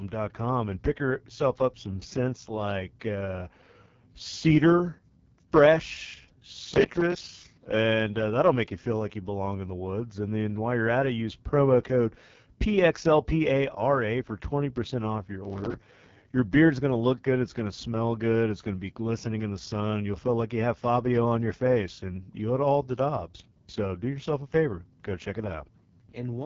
and pick yourself up some scents like uh, cedar, fresh, citrus, and uh, that'll make you feel like you belong in the woods. And then while you're at it, use promo code PXLPARA for 20% off your order your beard's going to look good. It's going to smell good. It's going to be glistening in the sun. You'll feel like you have Fabio on your face, and you will it all the Dobbs. So do yourself a favor. Go check it out. And